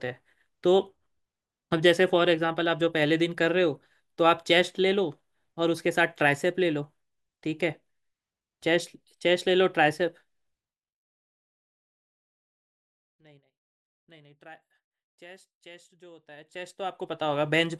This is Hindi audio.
हैं तो अब जैसे फॉर एग्जांपल आप जो पहले दिन कर रहे हो तो आप चेस्ट ले लो और उसके साथ ट्राइसेप ले लो ठीक है चेस्ट चेस्ट ले लो ट्राइसेप नहीं नहीं नहीं नहीं ट्राई चेस्ट चेस्ट जो होता है चेस्ट तो आपको पता होगा बेंच